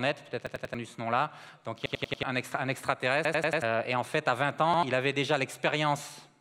peut-être avez entendu ce nom-là, donc il est un peu un, extraterrestre. et en fait, à 20 ans, il avait déjà l'expérience